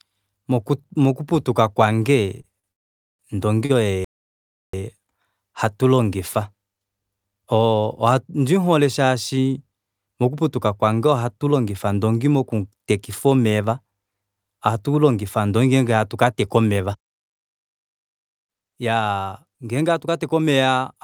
moku mokuputuka kwange ndoongi oye hatulongifa oo oha ondimuhole shaashi mokuputuka kwange ohatu longifa ndoongi moku mutekifa omeva ohatulongifa ndoongi ngeenge hatu kateka omeva iyaa ngeenge hatu kateka omeva ohatulongifa